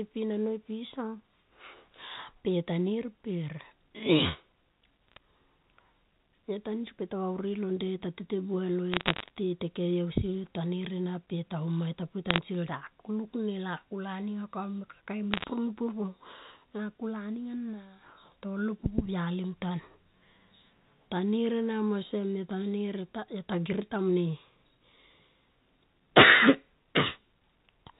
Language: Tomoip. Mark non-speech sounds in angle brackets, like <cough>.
e pin anoy pisa per yo ta nir per <noise> ta va uri hi londe ta tete e buhe loi ta tete e teke yo ausi ta nir ena ta umai ta poi tansi lo dukulik e lakula ni nga kame kakae mepur mepus ma. Lakula ninga and tob pupu au yali mtam ma tanir ena em osem yo ta nir yota gere ta ne <noise>